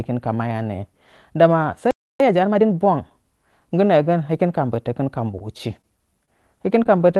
ka mahyaa nəə. Ndama sai hiya ja'a madin bwang hɨkin ka jaa madin bwang hɨkin ka mbətəkin ka mbohachi. Hɨkin ka mbətəkin